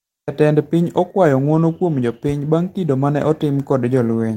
Jatend piny okwayo ng`uono kuom jopiny bang` kido mane otim kod jolweny